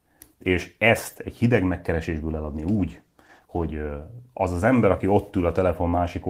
és ezt egy hideg megkeresésből eladni úgy, hogy az az ember, aki ott ül a telefon másik